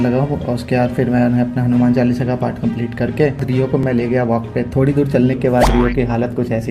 लगा हूँ और उसके बाद फिर मैंने अपना हनुमान चालीसा का पार्ट कंप्लीट करके रियो को मैं ले गया वॉक पे थोड़ी दूर चलने के बाद रियो की हालत कुछ ऐसी